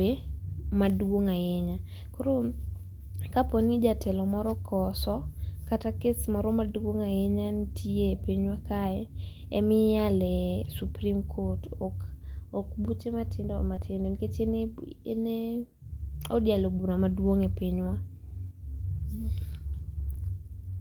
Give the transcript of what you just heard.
be maduong' ahinya. Koro kaponi jatelo moro okoso kata kes moro maduong' ahinya nitie e pinywa kae emiyale supreme court ok buche matindo matindo nikech en ye od yalo bura maduong' e pinywa